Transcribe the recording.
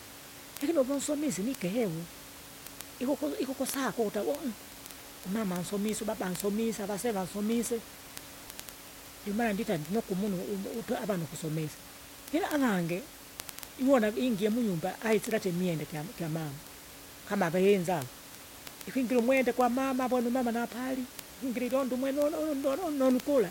lakini uvo nsomise nike hehu, ikuku- ikukusaka ukuta umama ansomise ubaba ansomise, avasee vansomise. Ndiomaana bdita ndinokwa umunu uvu utwavandu ukusomesa, ila avange, iwona ingie munyumba aisilati imwenda igya- igyamama, kama avenza, ikwingira umwenda ugwamama vonumama napali, ikwingira ilonda umwene ununu undo unnonu kura,